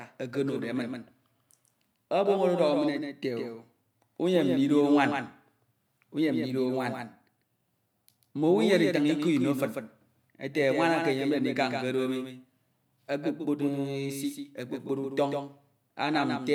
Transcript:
ekonode min ebon oro odoho min ete. unyen ndido nwan unyen ndido nwan mmonu iyedi itin iko ino fin ete. nwan eke enyemade ndika nkodo mi. okpokpon isi okpokpon uton. anam